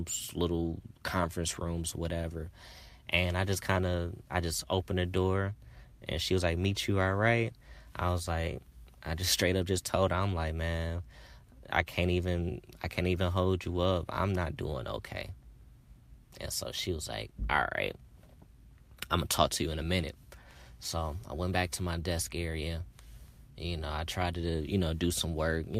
little conference rooms, whatever. And I just kind of I just opened the door, and she was like, "Meech you, all right?" I was like, I just straight up just told her, I'm like, man, I can't even I can't even hold you up. I'm not doing okay. And so she was like, All right, I'm going to talk to you in a minute. So I went back to my desk area. You know, I tried to, you know, do some work. You